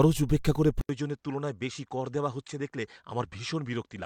খরচ উপেক্ষা করে প্রয়োজনের তুলনায় বেশি কর দেওয়া হচ্ছে দেখলে আমার ভীষণ বিরক্তি